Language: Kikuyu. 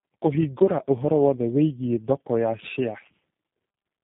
Kũhingũra ũhoro wothe wĩgiĩ thoko ya shares